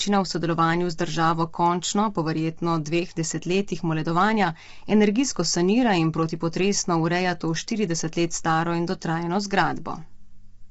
občina v sodelovanju z državo končno, po verjetno dveh desetletjih moledovanja, energijsko sanira in protipotresno ureja to štirideset let staro in dotrajano zgradbo.